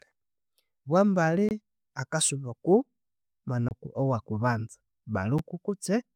Bwambale akasuba ku mwana woku owokubanza Baluku kutse